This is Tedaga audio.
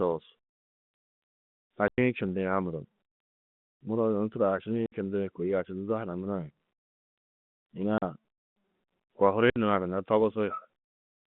togus. Aši-ĩ čindĩ a muro. Muro yunu turo aši-ĩ čindĩ kôi ašidudo hananurã, yina-ã kohuri nurã gunna togusi,